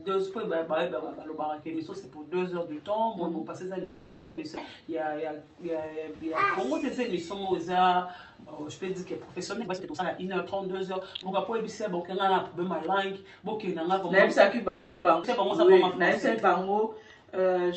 sikoyo bayebaka balobaka ke émission c'est pour deux heures de temps boye mopase eza émission ya congo te eza émission moko eza je peux dire ke professionnel boye so te tosala une heure trente deux heures boka po oyebisa bokenga na problème ya langue bokenda nga nayebisaki bango nayebisaki bango euh,